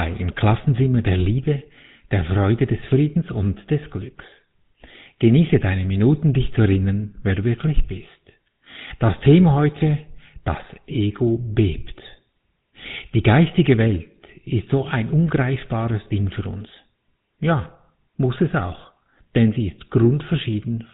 im Klassenzimmer der Liebe, der Freude, des Friedens und des Glücks. Genieße deine Minuten, dich zu erinnern, wer du wirklich bist. Das Thema heute, das Ego bebt. Die geistige Welt ist so ein ungreifbares Ding für uns. Ja, muss es auch, denn sie ist grundverschieden